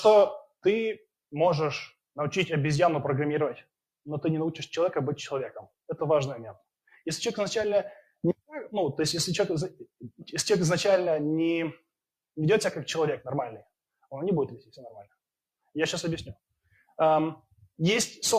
что ты можешь научить обезьяну программировать, но ты не научишь человека быть человеком. Это важный момент. Если человек изначально не, ну, то есть если человек, э, э, если человек изначально не ведет себя как человек нормальный, он ну, не будет вести, все нормально. Я сейчас объясню. Эм, есть